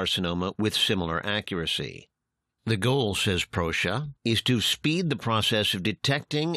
carcinoma with similar accuracy. The goal, says Proscia, is to speed the process of detecting